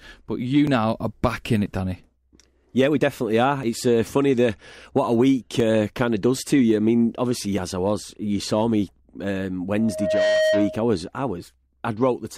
but you now are back in it, Danny. Yeah, we definitely are. It's uh, funny the what a week uh, kind of does to you. I mean, obviously, as I was, you saw me um, Wednesday, Joe, last week. I was I was I'd wrote the